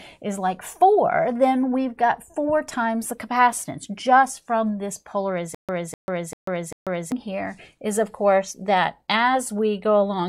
is like 4. Then we've got 4 times the capacitance just from this polarization. here is, of course, that as we go along,